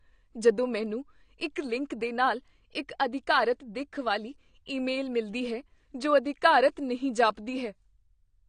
ਜਦੋਂ ਮੈਨੂੰ ਇੱਕ ਲਿੰਕ ਦੇ ਨਾਲ ਇੱਕ ਅਧਿਕਾਰਤ ਦਿੱਖ ਵਾਲੀ ਈਮੇਲ ਮਿਲਦੀ ਹੈ ਜੋ ਅਧਿਕਾਰਤ ਨਹੀਂ ਜਾਪਦੀ ਹੈ।